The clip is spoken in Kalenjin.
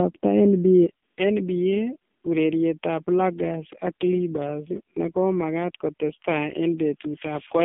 NBA urerietab Lakers ak Clippers ne komakat kotestai eng betutab kwoeng